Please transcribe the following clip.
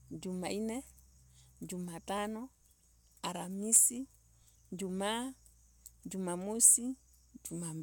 jumanne, jumatano, alamisi, ijumaa, jumamosi,